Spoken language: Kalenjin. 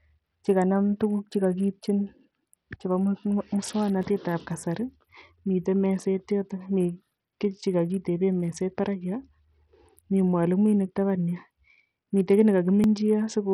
chekanam tuguk chekakiipchin chepo musang'natet ab kasari, mite meset yotok, mite kiit chekagitepee meet parak, mi mwalimuinik tapan yo', mite kiy nekegiming'ji yo'